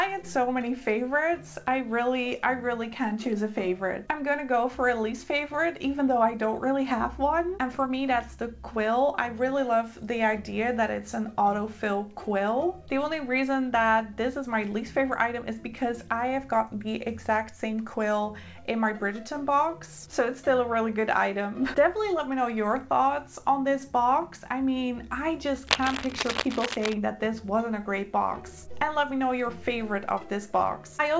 had so many favorites. I really, I really can't choose a favorite. I'm gonna go for a least favorite, even though I don't really have one. And for me, that's the quill. I really love the idea that it's an autofill quill. The only reason that this is my least favorite item is because I have got the exact same quill in my Bridgerton box. So it's still a really good item. Definitely let me know your thoughts on this box box? I mean, I just can't picture people saying that this wasn't a great box. And let me know your favorite of this box. I